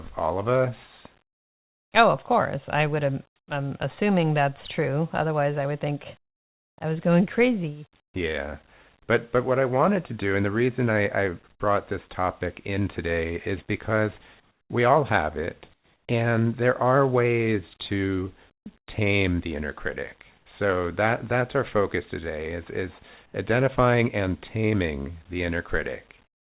all of us? Oh, of course. I would am I'm assuming that's true. Otherwise, I would think I was going crazy. Yeah. But but what I wanted to do and the reason I I brought this topic in today is because we all have it and there are ways to tame the inner critic. So that that's our focus today is is identifying and taming the inner critic.